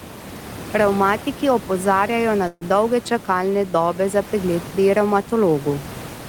Revmatiki opozarjajo na dolge čakalne dobe za pregled pri revmatologu.